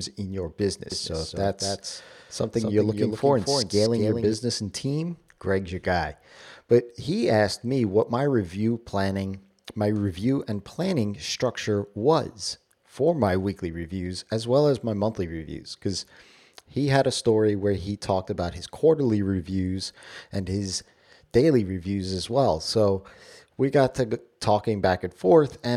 in your business. So if that's something you're looking for in scaling your business and team, Greg's your guy. But he asked me what my review planning, my review and planning structure was for my weekly reviews as well as my monthly reviews because he had a story where he talked about his quarterly reviews and his daily reviews as well. So we got to talking back and forth, and